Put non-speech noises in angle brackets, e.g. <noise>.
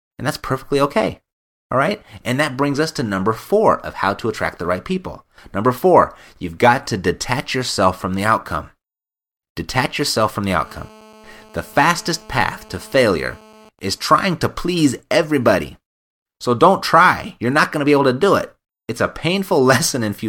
And that's perfectly okay. All right? And that brings us to number 4 of how to attract the right people. Number 4, you've got to detach yourself from the outcome. Detach yourself from the outcome. The fastest path to failure is trying to please everybody. So don't try. You're not going to be able to do it. It's a painful <laughs> lesson in